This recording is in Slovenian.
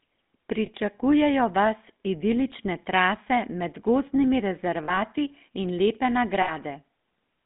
Pričakujejo vas idilične trase med gozdnimi rezervati in lepe nagrade.